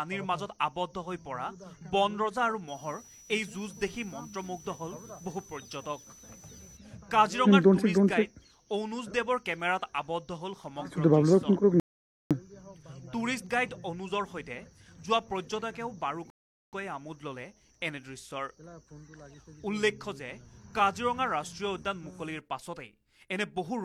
পানীৰ মাজত আবদ্ধ হৈ পৰা বনৰজা আৰু মহৰ এই যুঁজ দেখি মন্ত্ৰমুগ্ধ হ'ল বহু পৰ্যটক কাজিৰঙাৰ টুৰিষ্ট গাইড অনুজ দেৱৰ কেমেৰাত আবদ্ধ হ'ল সমগ্ৰ টুৰিষ্ট গাইড অনুজৰ সৈতে যোৱা পৰ্যটকেও বাৰুকৈয়ে আমোদ ল'লে এনে দৃশ্যৰ উল্লেখ্য যে কাজিৰঙা ৰাষ্ট্ৰীয় উদ্যান মুকলিৰ পাছতেই এনে বহু